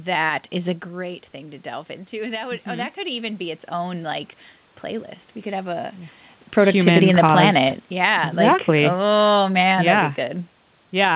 that is a great thing to delve into. That would, oh, mm-hmm. oh, that could even be its own like playlist. We could have a, yeah. Productivity in the planet. Yeah. Exactly. Like, oh man, yeah. that'd be good. Yeah.